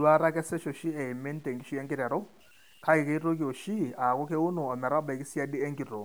enduata kesesh oshi eimin tenkishui enkiteru, kake keitoki oshi aaku keuno ometabaiki siadi enkitoo.